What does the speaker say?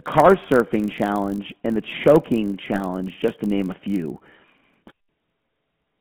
car surfing challenge, and the choking challenge, just to name a few.